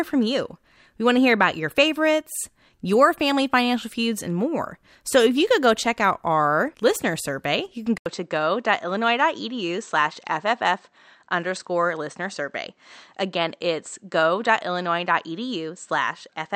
from you. We want to hear about your favorites, your family financial feuds, and more. So, if you could go check out our listener survey, you can go to go.illinois.edu slash FFF underscore listener survey. Again, it's go.illinois.edu slash